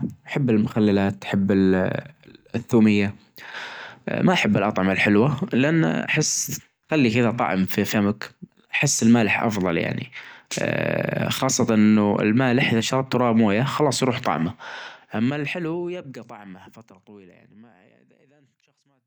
السفر بالسيارة الصراحة أفظل جربت سفر بالقطار ما جربت بالدراجة لكن السيارة أفظل شيء خاصة لو انا اللي سايج لاني أحب السواجة وأحب الطريج في الليل أحب سفرات الليل جدا فلو لو الموضوع بيدي بختار سفرة الليلة